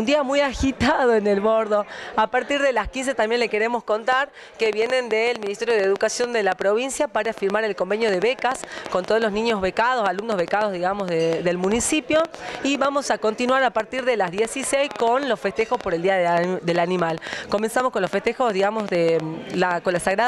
día muy agitado en el bordo. A partir de las 15 también le queremos contar que vienen del Ministerio de Educación de la provincia para firmar el convenio de becas con todos los niños becados, alumnos becados, digamos, del municipio. Y vamos a continuar a partir de las 16 con los festejos por el Día del Animal. Comenzamos con los festejos, digamos, de mm, la, con la Sagrada